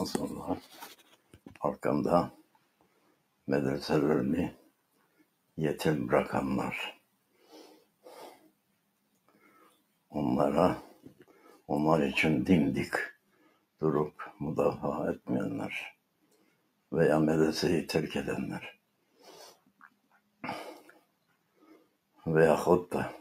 sonra arkamda medreselerini yetim bırakanlar onlara onlar için dimdik durup müdafaa etmeyenler veya medreseyi terk edenler veyahut da